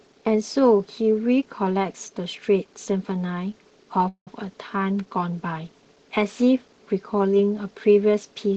and so he recollects the street symphony of a time gone by as if recalling a precious piece